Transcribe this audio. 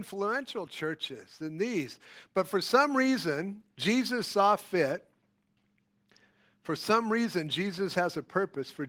influential churches than these. But for some reason, Jesus saw fit. For some reason, Jesus has a purpose for